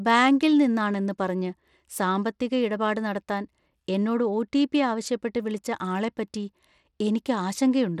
ബാങ്കിൽ നിന്നാണെന്ന് പറഞ്ഞ് സാമ്പത്തിക ഇടപാട് നടത്താന്‍ എന്നോട് ഒ.ടി.പി. ആവശ്യപ്പെട്ട് വിളിച്ച ആളെപ്പറ്റി എനിക്ക് ആശങ്കയുണ്ട്.